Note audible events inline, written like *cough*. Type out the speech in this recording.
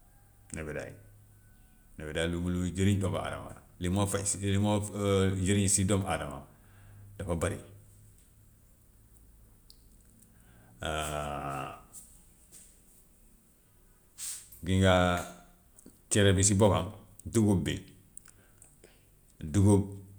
nebedaay. Nebedaay lu luy jëriñ doomu adama la, li moo faj si li moo *hesitation* jëriñ si doomu adama bi dafa bari. *hesitation* *noise* gis nga *hesitation* cere bi si boppam, dugub bi, dugub.